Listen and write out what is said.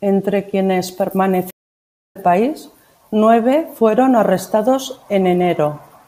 Entre quienes permanecieron país, nueve fueron arrestados en enero.